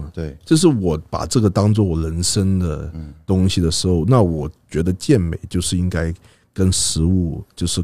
了，对，就是我把这个当做我人生的东西的时候，那我觉得健美就是应该跟食物就是